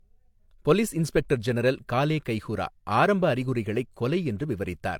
Police inspector general Galle கைஹுரா ஆரம்ப அறிகுறிகளைக் 'கொலை' என்று விவரித்தார்.